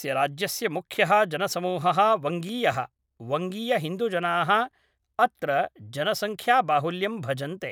अस्य राज्यस्य मुख्यः जनसमूहः वङ्गीयः, वङ्गीयहिन्दुजनाः अत्र जनसङ्ख्याबाहुल्यं भजन्ते।